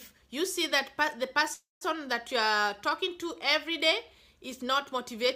you see that the person that you are talking to every day is not motivating